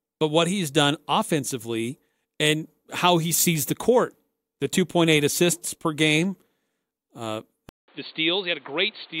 but what he's done offensively and how he sees the court. The 2.8 assists per game, uh, the, the steals. He had a great